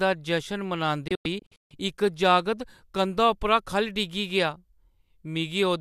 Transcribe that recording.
दा जश्न मनांदे होई इक जागत कंधा परा खʼल्ल डिग्गी गेआ। मिगी